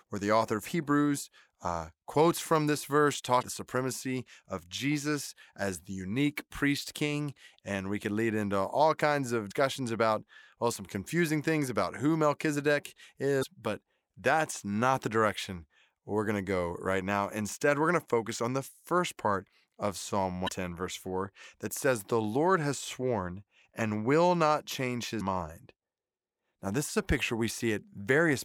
where the author of Hebrews uh, quotes from this verse talking the supremacy of Jesus as the unique priest king. And we could lead into all kinds of discussions about, well, some confusing things about who Melchizedek is, but that's not the direction we're going to go right now. Instead, we're going to focus on the first part of Psalm 110, verse 4, that says, The Lord has sworn and will not change his mind. Now, this is a picture we see at various